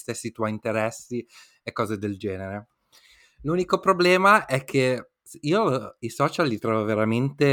stessi tuoi interessi e cose del genere. L'unico problema è che io i social li trovo veramente,